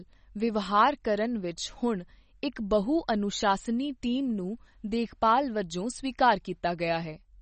ਵਿਵਹਾਰ ਕਰਨ ਵਿੱਚ ਹੁਣ ਇੱਕ ਬਹੁ ਅਨੁਸ਼ਾਸਨੀ ਟੀਮ ਨੂੰ ਦੇਖਭਾਲ਼ ਵਜੋਂ ਸਵੀਕਾਰ ਕੀਤਾ ਗਿਆ ਹੈ।